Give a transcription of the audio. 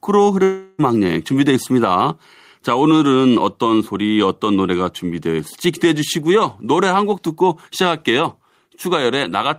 거꾸로 흐르는 음악 여행 준비되어 있습니다. 자, 오늘은 어떤 소리, 어떤 노래가 준비되어 있을지 기대해 주시고요. 노래 한 곡 듣고 시작할게요. 추가열에 나 같은